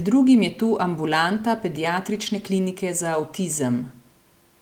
drugim je tu ambulanta pediatrične klinike za avtizem.